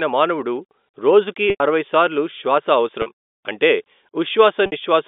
మానవుడు రోజుకు అరవై సార్లు శ్వాస అవసరం అంటే ఉశ్వాసనిశ్వాలు